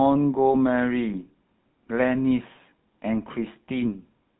Montgomery Glennis and Krystin